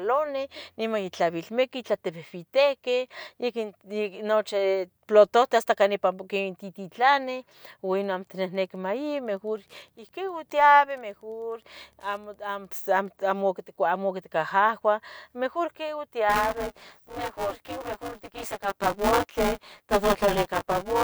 yocualoni, nima yatlabelmiqui, ya tebihbitequi, ya quin yaquin nochi, hasta platohte ca nipa quintititlani, ua ino amo itnihniquih mai, mejor ihquiu tiabeh mejor amo, amo its amo, amo, tic amo ticahahuah, mejor quieu tiabeh, mejor quieu, mejor tiquisa campa uhtli nototlalica campa